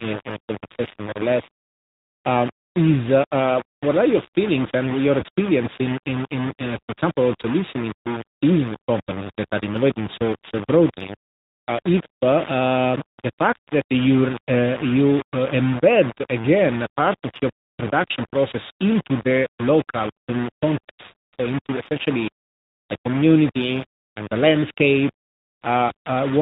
uh, uh, conversation, more or less. Um, is uh, uh, what are your feelings and your experience in in, in uh, for example also listening to these companies that are innovating so so broadly uh, if uh, uh, the fact that you you embed again a part of your production process into the local con- context so into essentially the community and the landscape what